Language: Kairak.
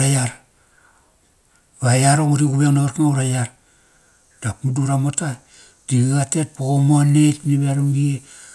yar. Va yarong ngari gueng na qarkanga ura yar. Dap madu ura mota, di qatet pa qa monetk naveramgi.